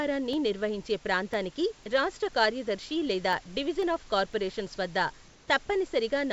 వ్యాపారాన్ని నిర్వహించే ప్రాంతానికి రాష్ట్ర కార్యదర్శి లేదా డివిజన్ ఆఫ్ కార్పొరేషన్స్ వద్ద తప్పనిసరిగా